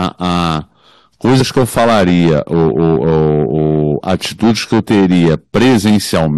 a, a- coisas que eu falaria, ou, ou- ou- ou atitudes que eu teria presencialmente,